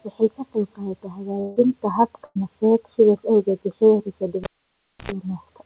Waxay ka qaybqaadataa hagaajinta habka neefsashada, sidaas awgeed waxay yareysaa sida neefta.